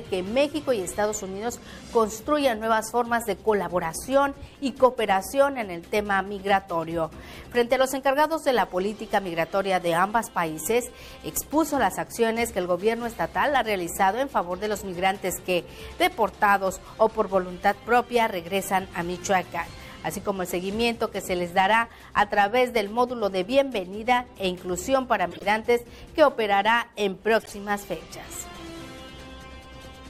que México y Estados Unidos construyan nuevas formas de colaboración y cooperación en el tema migratorio. Frente a los encargados de la política migratoria de ambas países, expuso las acciones que el gobierno estatal ha realizado en favor de los migrantes que, deportados o por voluntad propia, regresan a Michoacán así como el seguimiento que se les dará a través del módulo de bienvenida e inclusión para migrantes que operará en próximas fechas.